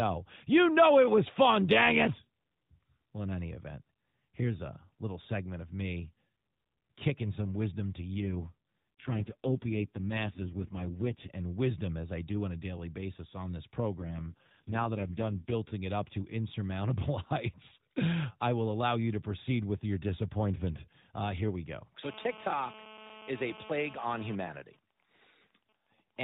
no? You know it was fun, dang it! Well, in any event, here's a little segment of me kicking some wisdom to you, trying to opiate the masses with my wit and wisdom as I do on a daily basis on this program. Now that I'm done building it up to insurmountable heights, I will allow you to proceed with your disappointment. Uh, here we go. So, TikTok is a plague on humanity.